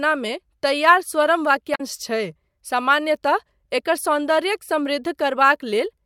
रचनामे तैयार स्वरम वाक्यांश छै, सामान्यतः, एकर सौन्दर्यक समृद्ध करबाक लेल